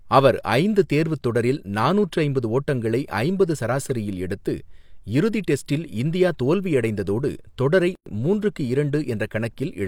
அவர் ஐந்து தேர்வுத் தொடரில் நானூற்று ஐம்பது ஓட்டங்களை ஐம்பது சராசரியில் எடுத்து, இறுதி டெஸ்டில் இந்தியா தோல்வியடைந்ததோடு தொடரை மூன்றுக்கு இரண்டு என்ற கணக்கில்